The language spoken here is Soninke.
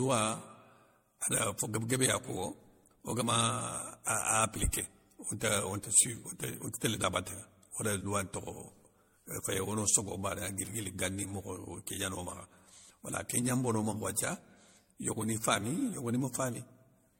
louwa, ada fo gab guébé ya ko, ogama a apliké, onte sui, onte tél da batéŋa, ode louwa ntokho, féyé ono sogo bana guili guili gani mokho kégna no makha wala kégna mbono makhe wathia, yogoni fami yogoni ma fami